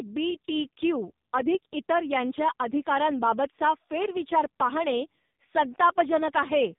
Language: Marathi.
एलजीबीटीक्यु अधिक इतर यांच्या अधिकारांबाबतचा फेरविचार पाहणे संतापजनक आहे.